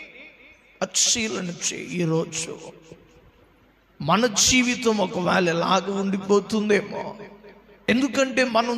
పరిశీలన చేయి ఈరోజు మన జీవితం ఒకవేళ ఎలాగ ఉండిపోతుందేమో ఎందుకంటే మనం